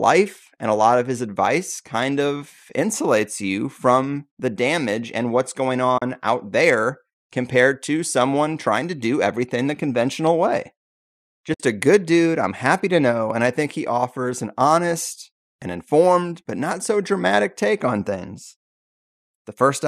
life. And a lot of his advice kind of insulates you from the damage and what's going on out there compared to someone trying to do everything the conventional way. Just a good dude, I'm happy to know. And I think he offers an honest and informed, but not so dramatic take on things. The first